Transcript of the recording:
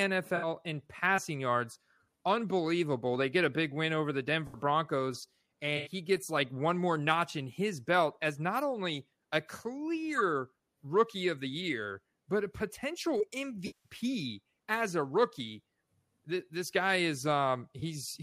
NFL in passing yards. Unbelievable. They get a big win over the Denver Broncos, and he gets like one more notch in his belt as not only a clear rookie of the year, but a potential MVP as a rookie. this guy is um, he's